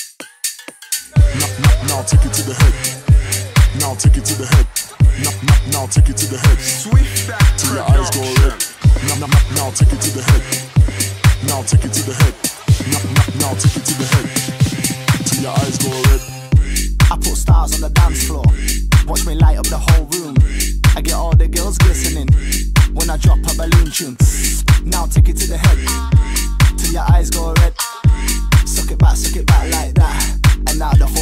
Now take it to the head. Now take it to the head. Now, now, now take it to the head. Swift that Till your eyes go red. Now, now, now take it to the head. Now take it to the head. Now, now, now take it to the head. Till your eyes go red. I put stars on the dance floor. Watch me light up the whole room. I get all the girls glistening when I drop a balloon tune. Now take it to the head till your eyes go red.